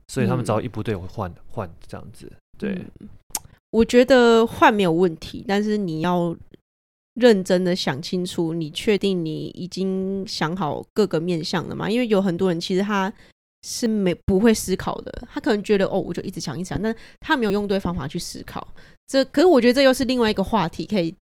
所以他们只要一不对，会换换这样子。对，我觉得换没有问题，但是你要认真的想清楚，你确定你已经想好各个面相了吗？因为有很多人其实他。是没不会思考的，他可能觉得哦，我就一直想一想，但他没有用对方法去思考。这可是我觉得这又是另外一个话题，可以